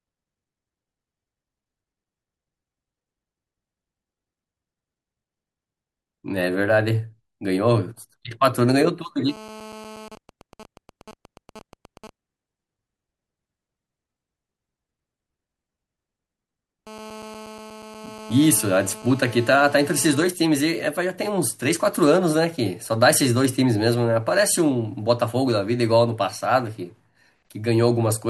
É verdade. Ganhou, quatro anos ganhou tudo ali. Isso, a disputa aqui tá, tá entre esses dois times. E é, já tem uns 3, 4 anos, né? Que só dá esses dois times mesmo, né? Parece um Botafogo da vida igual no passado, que que ganhou algumas